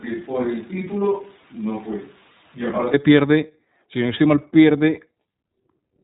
ir por el título no fue. Y aparte pierde, si no estoy mal, pierde